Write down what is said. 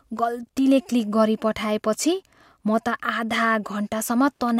गल्तीले क्लिक गरिपठाएपछि म त आधा घन्टासम्म